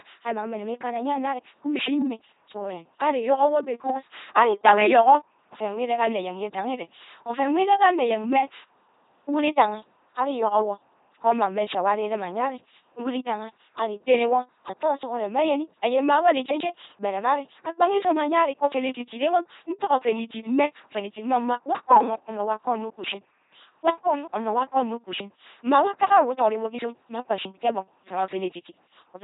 ari mmang mme igimi ikane eyane ari ke ushi imi sughuren ari iyogor because ari ite wo iyogor oven moo iri ghe annochyeng nwo idangi ire oven nwo ire ghe anno enyeng mme uruddanga ari iyogor wo kor mama mme efia wo ari rem aye eri uru idanga ari itene wo ate awosughoren mma ayeni ayen mma wo ari je nje gbeere mme ari akpanga izom anye ari kor oven editdit ewom ntaga oven idit mme oven idime ma nwaka onno nwaka onno uku ushin wa ka onno ona waka onno oku shin mma nwakak ayo nwo udori wo ke izam mme akara ashin ghe gbon igaha aren nne edit oven